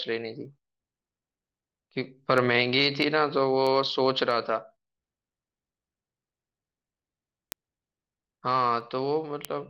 लेनी थी कि पर महंगी थी ना तो वो सोच रहा था हाँ तो वो मतलब